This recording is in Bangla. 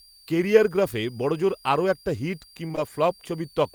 কেরিয়ারগ্রাফে বড়জোর আরও একটা হিট, কিংবা ফ্লপ ছবির তকমা